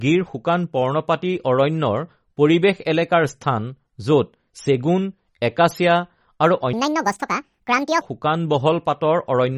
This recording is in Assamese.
শুকান পৰ্ণপাতী অৰণ্যৰ পৰিৱেশ-এলেকাৰ স্থান, য'ত চেগুন, একাচিয়া, আৰু অন্যান্য গছ থকা ক্ৰান্তীয় শুকান বহল পাতৰ অৰণ্য